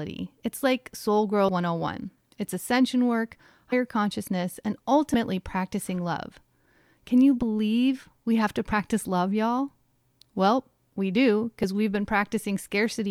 It's like Soul Growth 101 it's ascension work, higher consciousness, and ultimately practicing love. Can you believe we have to practice love, y'all? Well, we do because we've been practicing scarcity